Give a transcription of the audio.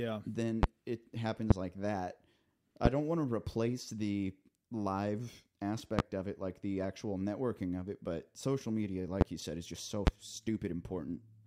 yeah. then it happens like that. I don't want to replace the live aspect of it like the actual networking of it, but social media like you said is just so stupid important.